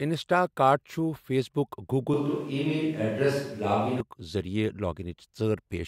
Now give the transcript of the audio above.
Insta cart چھُ Facebook, Google, تہٕ email address لاگ انٕک ذٔریعہٕ لاگانٕچ ژٲر پیش